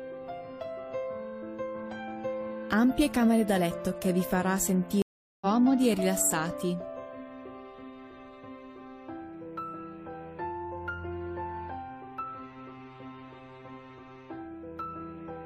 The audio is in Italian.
Ampie camere da letto che vi farà sentire comodi e rilassati.